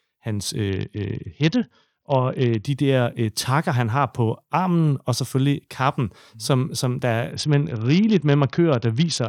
hans øh, øh, hætte, og øh, de der øh, takker, han har på armen, og selvfølgelig kappen, som, som der er simpelthen rigeligt med markører, der viser,